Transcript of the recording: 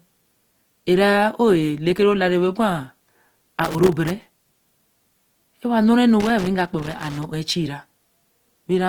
e ra a-ō le kere ru lare wen gwa a-ō ru bere. to wa nn̄o e nu we-l wī ga kpe wen a neē ō ho chie ra. wi ere